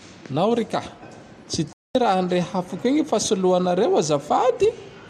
Nao rikahe! Tsy ty raha nirehafiko igny fa soloanareo azafady!